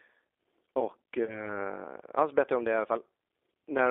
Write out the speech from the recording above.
och, ja, så berättade jag om det i alla fall. När de